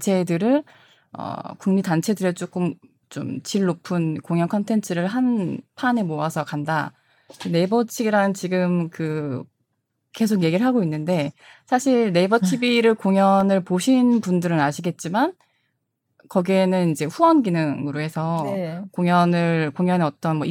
국립단체들을 어, 국립단체들의 조금 좀 질 높은 공연 컨텐츠를 한 판에 모아서 간다. 네이버측이란 지금 그 계속 얘기를 하고 있는데 사실 네이버 TV를 공연을 보신 분들은 아시겠지만 거기에는 이제 후원 기능으로 해서 네. 공연을 공연의 어떤 뭐